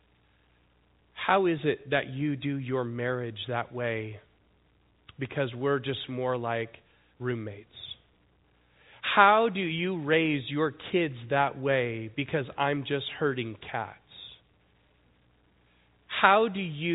How is it that you do your marriage that way? because we're just more like roommates. How do you raise your kids that way because I'm just herding cats? How do